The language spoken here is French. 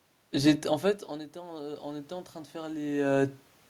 J'étais, en fait, on était en, euh, on était en train de faire les euh,